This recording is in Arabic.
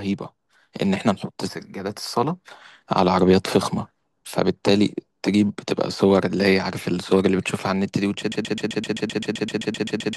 رهيبه ان احنا نحط سجادات الصلاه على عربيات فخمه فبالتالي تجيب بتبقى صور اللي هي عارف الصور اللي بتشوفها على النت دي وتشدك